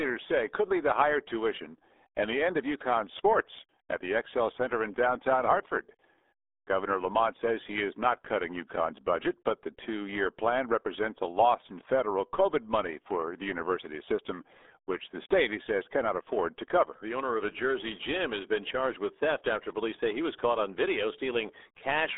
leaders say could lead to higher tuition and the end of UConn sports at the XL Center in downtown Hartford. Governor Lamont says he is not cutting UConn's budget, but the two year plan represents a loss in federal COVID money for the university system, which the state, he says, cannot afford to cover. The owner of a Jersey gym has been charged with theft after police say he was caught on video stealing cash